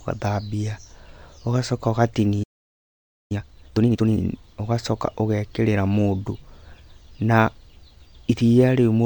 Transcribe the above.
gũthambia, ũgacoka ũgatinia tũnini tũnini ũgacoka ũgekĩrĩra mũndũ. Na iria rĩu